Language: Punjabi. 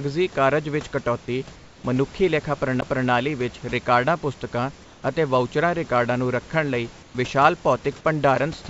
ਕਾਗਜ਼ੀ ਕਾਰਜ ਵਿੱਚ ਕਟੌਤੀ ਮਨੁੱਖੀ ਲੇਖਾ ਪ੍ਰਣਾਲੀ ਵਿੱਚ ਰਿਕਾਰਡਾਂ ਪੁਸਤਕਾਂ ਅਤੇ ਵਾਊਚਰਾਂ ਰਿਕਾਰਡਾਂ ਨੂੰ ਰੱਖਣ ਲਈ ਵਿਸ਼ਾਲ ਭੌਤਿਕ ਭੰਡਾਰਨ